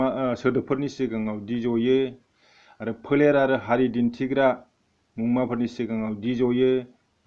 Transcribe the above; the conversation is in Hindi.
सोदोबफोरनि सिगाङाव दि जयो आरो फोलेर आरो हारि दिन्थिग्रा मुवाफोरनि सिगाङाव दि जयो